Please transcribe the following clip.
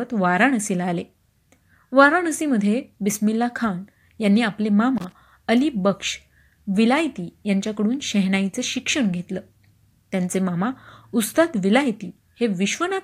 वाराणसीला आले वाराणसीमध्ये बिस्मिल्ला खान यांनी आपले मामा अली बख्श विलायती यांच्याकडून शेहनाईचं शिक्षण घेतलं त्यांचे मामा उस्ताद विलायती हे विश्वनाथ